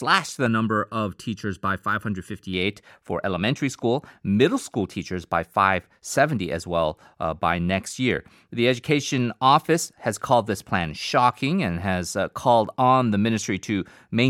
slash the number of teachers by 558 for elementary school, middle school teachers by 570 as well uh, by next year. The Education Office has called this plan shocking and has uh, called on the ministry to